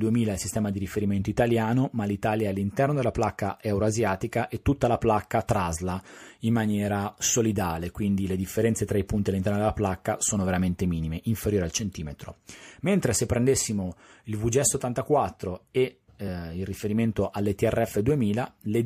2000 è il sistema di riferimento italiano, ma l'Italia è all'interno della placca euroasiatica e tutta la placca trasla in maniera solidale, quindi le differenze tra i punti all'interno della placca sono veramente minime, inferiori al centimetro. Mentre se prendessimo il VGS 84 e eh, il riferimento all'ETRF 2000, le